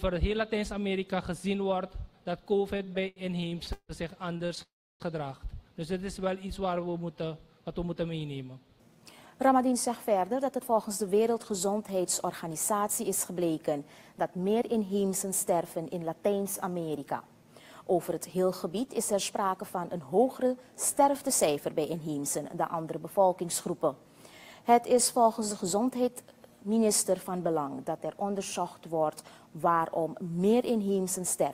heel Latijns-Amerika gezien wordt dat COVID bij inheemse zich anders gedraagt. Dus dat is wel iets waar we moeten, wat we moeten meenemen. Ramadin zegt verder dat het volgens de Wereldgezondheidsorganisatie is gebleken dat meer inheemsen sterven in Latijns-Amerika. Over het heel gebied is er sprake van een hogere sterftecijfer bij inheemsen dan andere bevolkingsgroepen. Het is volgens de gezondheidsminister van belang dat er onderzocht wordt waarom meer inheemsen sterven